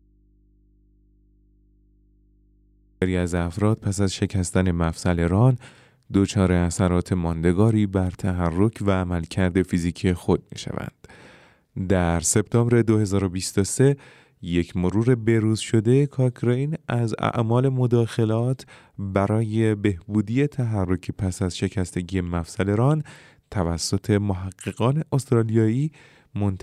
افزایش بسیاری از افراد پس از شکستن مفصل ران دچار اثرات ماندگاری بر تحرک و عملکرد فیزیکی خود می در سپتامبر 2023 یک مرور بروز شده کاکرین از اعمال مداخلات برای بهبودی تحرکی پس از شکستگی مفصل ران توسط محققان استرالیایی منتشر